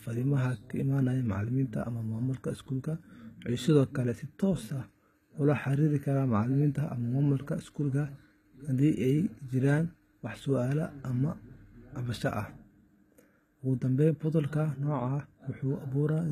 fariimaha ka imanaya macallimiinta ama maamulka iskuulka. Waxay sidoo kale si toos ah ula xiriiri karaan macallimiinta ama maamulka iskuulka haddii ay jiraan wax su’aalo ama cabashooyin ah. Ugu dambeyn, portals-ka noocan ah waxay abuuraan